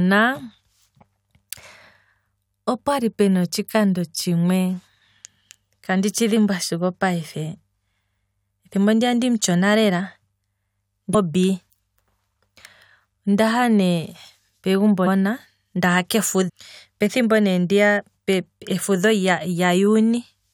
opwali pena otshikando tshimwe, kandi tshidhimbwaa sigo opayife, ethimbo ndiya ndimutshona lela ndili mob, ondaha ne pegumbo gona ndaha kefudho, ethimbo ne ndiya efudho lyajuni,